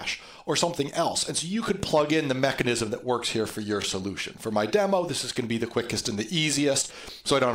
or something else. And so you could plug in the mechanism that works here for your solution. For my demo, this is going to be the quickest and the easiest, so I don't have